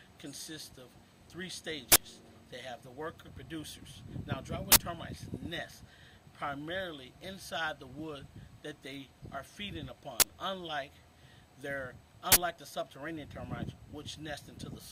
consist of three stages. They have the workers, reproducers. Now, drywood termites nest primarily inside the wood that they are feeding upon, unlike their unlike the subterranean termites which nest into the